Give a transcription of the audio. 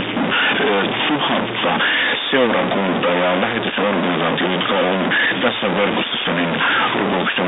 öö, tuhatta seurakuntaa ja lähetysorganisaatio, jotka on tässä verkostossa, niin – rukouksessa